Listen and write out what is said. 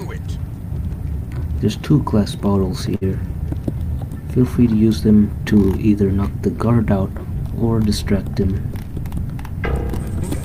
do it. There's two glass bottles here. Feel free to use them to either knock the guard out or distract him. In